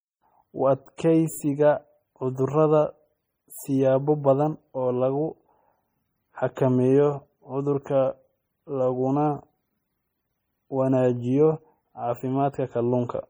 U adkaysiga Cudurada Siyaabo badan oo lagu xakameeyo cudurka laguna wanaajiyo caafimaadka kalluunka.